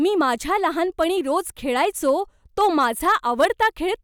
मी माझ्या लहानपणी रोज खेळायचो तो माझा आवडता खेळ